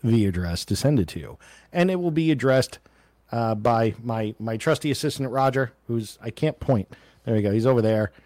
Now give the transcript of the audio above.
the address to send it to. And it will be addressed uh, by my my trusty assistant Roger, who's I can't point. There you go. He's over there.